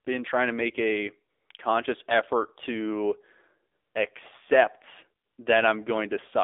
been trying to make a conscious effort to accept that I'm going to suck